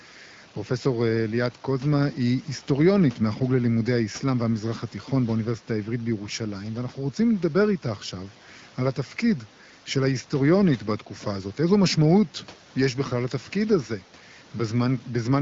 פרופסור אה, ליאת קוזמה היא היסטוריונית מהחוג ללימודי האסלאם והמזרח התיכון באוניברסיטה העברית בירושלים, ואנחנו רוצים לדבר איתה עכשיו על התפקיד של ההיסטוריונית בתקופה הזאת. איזו משמעות יש בכלל לתפקיד הזה בזמן, בזמן